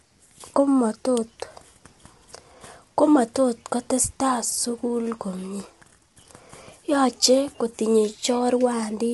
komatot kotestai sugul komie, yoche kotindo chorwandit